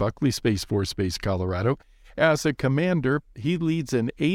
Buckley Space Force Base, Colorado. As a commander, he leads an